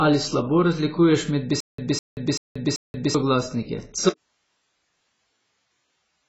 Ali slabo razlikuješ med soglasnike c,